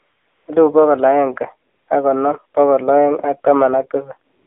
elipu bogol agenge ak konom bogol oeng ak taman ak tisab